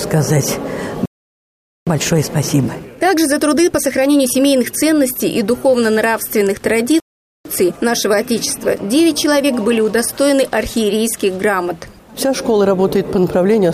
сказать, большое спасибо. Также за труды по сохранению семейных ценностей и духовно-нравственных традиций нашего Отечества 9 человек были удостоены архиерейских грамот. Вся школа работает по направлению